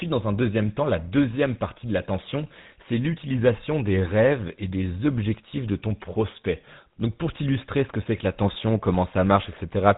dans un deuxième temps, la deuxième partie de l'attention, c'est l'utilisation des rêves et des objectifs de ton prospect. Donc pour t'illustrer ce que c'est que l'attention, comment ça marche, etc.,